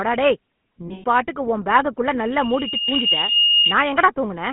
போடா டேய்... நீ பாட்டுக்கு உன் பேக்குக்குள்ளே நல்லா மூடிட்டு தூங்கிட்டே... நான் எங்கடா தூங்குனேன்..